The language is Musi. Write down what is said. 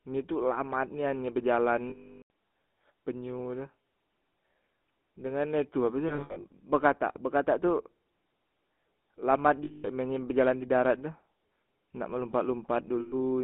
Penyu tu lamat nian ye bejalan penyu tu dengan e tu ape namenye bekatak, bekatak tu lambat men ye bejalan di darat tu nak melumpat- lumpat dulu